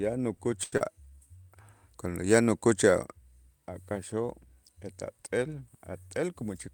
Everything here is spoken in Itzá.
ya nukuch a' cuando ya nukuch a' a' kaxoo' ajt'el ajt'el kamächik